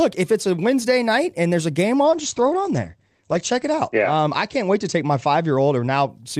look, if it's a Wednesday night and there's a game on, just throw it on there. Like check it out. Yeah. Um, I can't wait to take my five year old or now soon